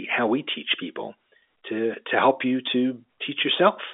how we teach people to to help you to teach yourself.